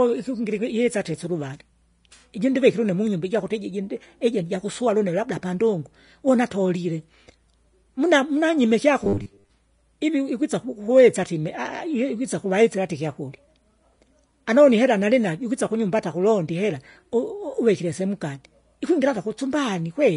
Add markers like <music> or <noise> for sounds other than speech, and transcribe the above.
okuve ikwingira jirisate isuruvali, iji ndivikile une munyumba ijakuti iji jindi iji ndijakuswala une labda pandingu. Unatolile muna munanyime ikyakurya, ivi ikwisa kukuweza atime <unintelligible> iwi- iwisa ikuvahesera hata ikyakurya, anone ihera nalinajo ikwisa kunyumba hata kulonda ihera u- uwikire sehemu gani. Ikwingire hata kuchumbani kweri